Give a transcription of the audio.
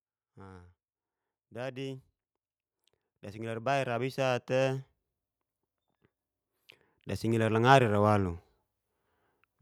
a dadi dasingelar baira abi'i sa'te dasingelar langari'ra walu,